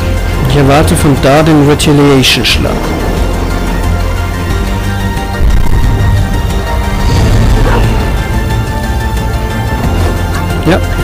starte von da den Retaliation-Schlag. Ja,